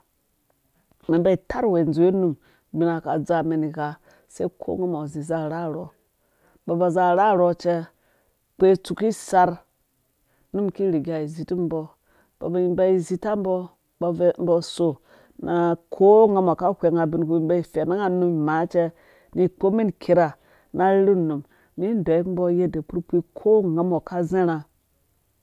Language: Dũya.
umɛn iba itarwɛɛ indzowe unum ubinnga ka adzaa umen igha sari ko ungamɔ azi za arharhɔ umbɔ aba za arharhɔ cɛ ukpetsuki isar nu umum ki riga izitum umbɔ umbɔ abvui cembɔ aso na ko ungamɔ ka ahwɛnga ubin ibaifɛna unga ima cɛ ni ikpɔm ɛn ikerha na arhwehw num umumku umbɔ yende kpurkpi ko unga kai izaiha